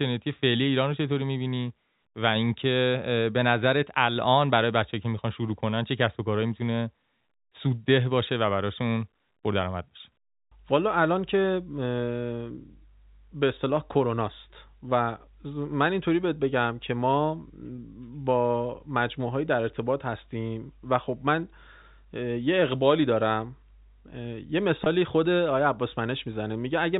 اینترنتی فعلی ایران رو چطوری میبینی و اینکه به نظرت الان برای بچه که میخوان شروع کنن چه کسب و کارهایی میتونه سودده باشه و براشون پردرآمد باشه والا الان که به اصطلاح کروناست و من اینطوری بهت بگم که ما با مجموعه در ارتباط هستیم و خب من یه اقبالی دارم یه مثالی خود آیا عباس منش میزنه میگه اگه